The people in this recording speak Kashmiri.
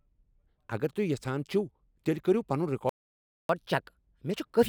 ۔ اگر توہہِ یژھان چھِو تیٚلہ کٔریو پنُن رِکارڈ چیک۔ مےٚ چُھ کٲفی